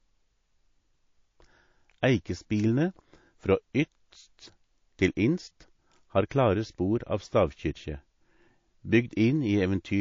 Eikespilene frå ytst til inst har klare spor av stavkyrkje, bygd inn i